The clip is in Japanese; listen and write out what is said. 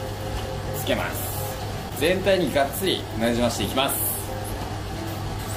つけます全体にがっつりなじましていきます